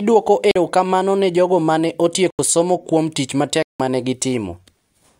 gidwoko erokamano ne jogo ma ne otieko somo kuom tich matek ma ne gitimo,